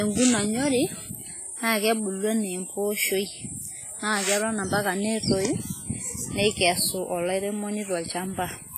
ndengu nanyori ,na kebulu ena emposhoi, na keton ampaka netoyu neikesu olairemoni tolchamba,